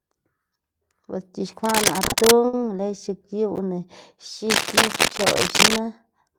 o xc̲h̲uxkwaꞌná atun lox xchugyuwná x̱iꞌchna, pchoꞌxna,